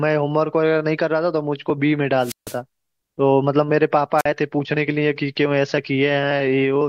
मैं होमवर्क वगैरह नहीं कर रहा था तो मुझको बी में डाल तो मतलब मेरे पापा आए थे पूछने के लिए कि क्यों ऐसा किए हैं ये वो